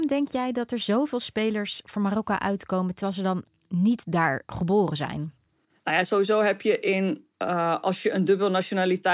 denk jij dat er zoveel spelers voor Marokko uitkomen terwijl ze dan niet daar geboren zijn? Nou ja, sowieso heb je in eh, als je een dubbele nationaliteit